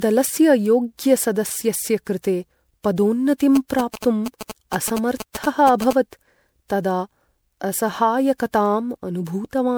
दलस्य योग्यसदस्यस्य कृते पदोन्नतिं प्राप्तुं असमर्थः अभवत् तदा असहायकताम् अनुभूतवान्।